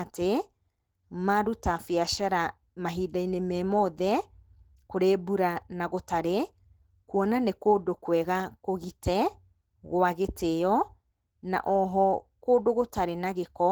atĩ, maruta biacara mahinda-inĩ me mothe, kũrĩ mbura na gũtarĩ, kuona nĩ kũndũ kwega kũgite, gwa gĩtĩyo, na oho kũndũ gũtarĩ na gĩko,